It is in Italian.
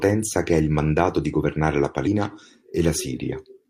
Potenza che ha il mandato di governare la Palestina e la Siria.